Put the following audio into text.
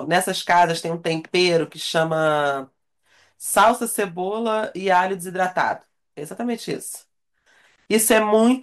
nessas casas tem um tempero que chama salsa, cebola e alho desidratado. É exatamente isso. Isso é muito